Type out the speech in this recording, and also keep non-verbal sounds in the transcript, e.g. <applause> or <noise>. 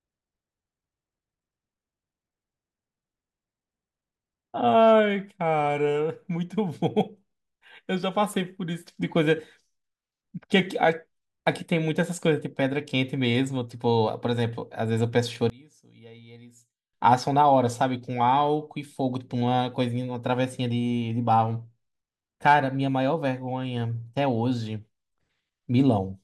Ai, cara, muito <laughs> bom. Eu já passei por isso tipo de coisa. Porque aqui, a- aqui tem muitas essas coisas de pedra quente mesmo. Tipo, por exemplo, às vezes eu peço chouriço e aí eles assam na hora, sabe? Com álcool e fogo, tipo uma coisinha, uma travessinha de, de barro. Cara, minha maior vergonha até hoje, Milão.